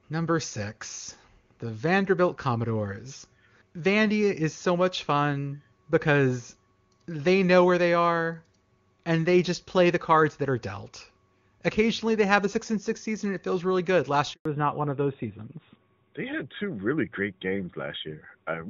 number six the vanderbilt commodores Vandy is so much fun because they know where they are and they just play the cards that are dealt. Occasionally they have a 6 and 6 season and it feels really good. Last was not one of those seasons. They had two really great games last year. Uh,